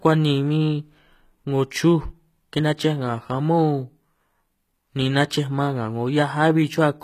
akuan’ nī bin ‘ngō chuj kinachej ngà jamón nī nachej man ngà ‘ngō hia’aj a’bbî chuhuâ